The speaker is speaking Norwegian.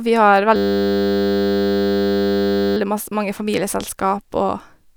vi har veldig mass mange familieselskap, og